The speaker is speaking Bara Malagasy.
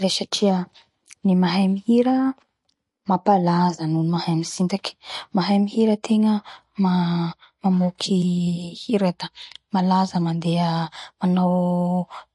magnamby raha io la mihoaty amy biby lava